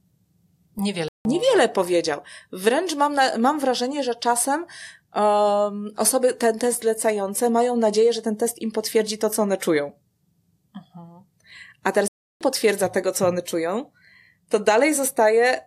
niewiele, pomógł. niewiele powiedział. Wręcz mam, na, mam wrażenie, że czasem um, osoby ten test zlecające mają nadzieję, że ten test im potwierdzi to, co one czują. A teraz potwierdza tego, co one czują, to dalej zostaje,